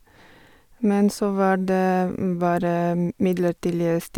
Men så var det bare m midlertidige